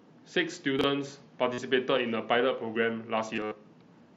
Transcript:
six students participated in a pilot programme last year